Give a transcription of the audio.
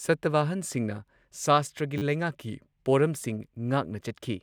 ꯁꯇꯚꯥꯍꯟꯁꯤꯡꯅ ꯁꯥꯁꯇ꯭ꯔꯒꯤ ꯂꯩꯉꯥꯛꯀꯤ ꯄꯣꯔꯝꯁꯤꯡ ꯉꯥꯛꯅ ꯆꯠꯈꯤ꯫